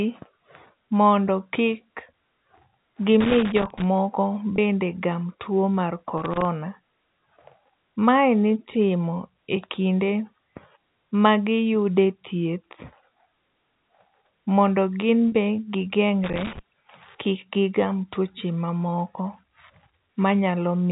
mondo kik gimi jok moko bende gam tuo korona. Mae ne itimo e kinde ma giyude thieth mondo ginbe gigeng're kik gigam tuoche mamoko manyalo